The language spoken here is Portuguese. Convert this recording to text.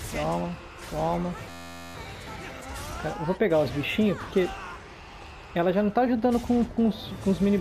Toma, toma. Cara, eu vou pegar os bichinhos porque ela já não tá ajudando com, com os, com os mini